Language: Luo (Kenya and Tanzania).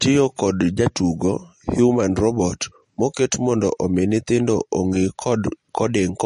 watiyo kod jatugo 'Human-Robot' moket mondo omii nyithindo ong'iikod codingkokalo